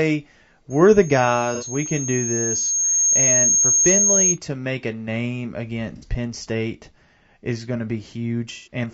hey, we're the guys, we can do this. And for Finley to make a name against Penn State – is going to be huge. And